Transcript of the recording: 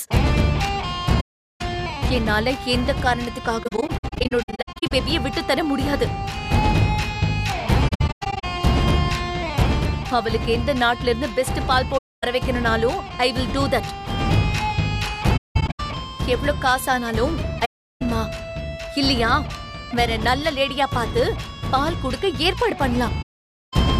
என்னால எந்த காரணத்துக்காகவும் என்னோட லக்கி பேபியை விட்டுத்தர முடியாது அவளுக்கு எந்த நாட்டிலிருந்து இருந்து பெஸ்ட் பால் வர வைக்கணும்னாலும் ஐ வில் டூ தட் எவ்வளவு காசானாலும் கேன்மா இல்லையா வேற நல்ல லேடியா பார்த்து பால் கொடுக்க ஏற்பாடு பண்ணலாம்